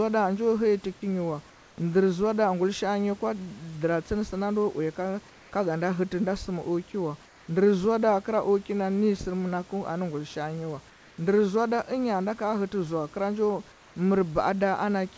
wa ndɚr zoa da guilisha. a nyi kwa uya datatsɚn ka sɚ na ndo uya ka ga nda hɚtɚ nda sɚmi o ke wa ndɚr zoa kɚa o kina nɚ nyi sɚ manakɚu anɚ anɚ guilishaa nyi wa nda zoa ɚnya na ka hɚtɚ zoa kɚra njo baa da ana ki